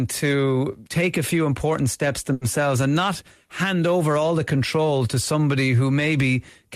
to take a few important steps themselves and not hand over all the control to somebody who maybe